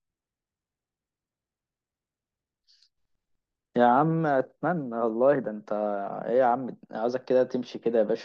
يا عم أتمنى والله ده أنت إيه يا عم عاوزك كده تمشي كده يا باشا